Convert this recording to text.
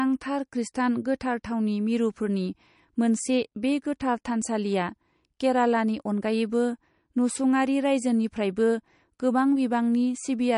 गोनांथार खृस्टान गोथार थावनि मिरुफोरनि मोनसे, बे गोथार थानसालिआ केरालानि अनगायैबो नसुंआरि रायजोनिफ्रायबो गोबां बिबांनि